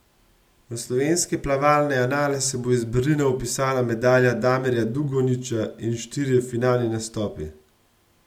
V slovenske plavalne anale se bo iz Berlina vpisala medalja Damirja Dugonjića in štirje finalni nastopi.